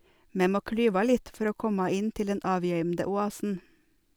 Me må klyva litt for å komma inn til den avgøymde oasen.